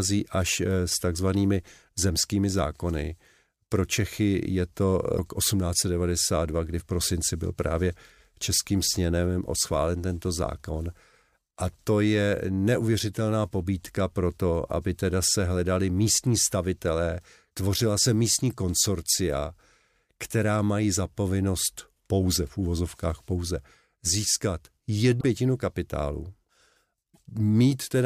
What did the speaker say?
až eh, s takzvanými zemskými zákony. Pro Čechy je to rok 1892, kdy v prosinci byl právě českým sněnem oschválen tento zákon a to je neuvěřitelná pobídka pro to, aby teda se hledali místní stavitelé, tvořila se místní konsorcia, která mají za povinnost pouze, v úvozovkách pouze, získat jednu pětinu kapitálu mít teda